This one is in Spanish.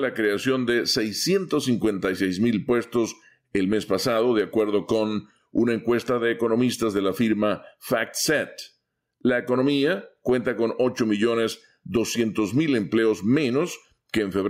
la creación de 656.000 puestos el mes pasado, de acuerdo con una encuesta de economistas de la firma FactSet. La economía cuenta con 8 millones 200.000 empleos menos que en